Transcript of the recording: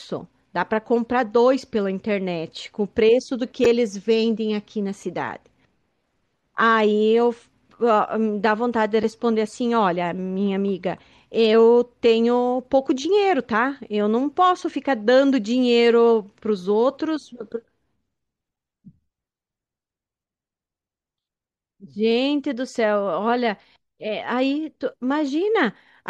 dá para comprar dois pela internet, com o preço do que eles vendem aqui na cidade. Aí eu ó, me dá vontade de responder assim: olha, minha amiga, eu tenho pouco dinheiro, tá? Eu não posso ficar dando dinheiro para os outros, Gente do céu, olha, é, aí tu- imagina